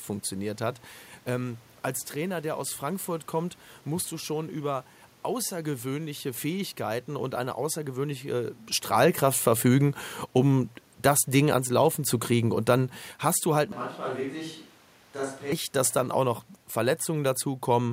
funktioniert hat. Ähm, als Trainer, der aus Frankfurt kommt, musst du schon über außergewöhnliche Fähigkeiten und eine außergewöhnliche äh, Strahlkraft verfügen, um das Ding ans Laufen zu kriegen. Und dann hast du halt manchmal wirklich das Pech, dass dann auch noch Verletzungen dazukommen,